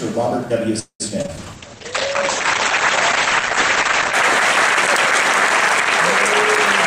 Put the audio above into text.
Robert W. Smith.